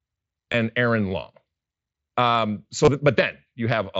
and Aaron Long. Um, so, th- but then you have a